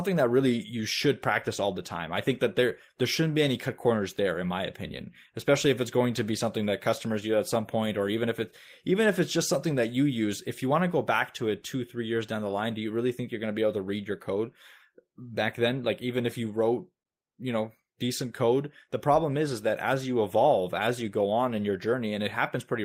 something that really you should practice all the time i think that there there shouldn't be any cut corners there in my opinion especially if it's going to be something that customers use at some point or even if it's even if it's just something that you use if you want to go back to it two three years down the line do you really think you're going to be able to read your code back then like even if you wrote you know decent code. The problem is, is that as you evolve, as you go on in your journey, and it happens pretty